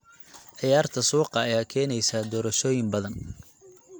Ciyaarta suuqa ayaa keeneysa doorashooyin badan.